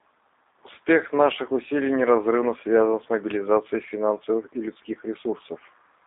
Успех наших усилий неразрывно связан с мобилизацией финансовых и людских ресурсов.